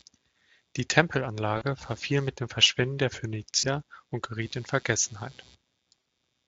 Die Tempelanlage verfiel mit dem Verschwinden der Phönizier und geriet in Vergessenheit.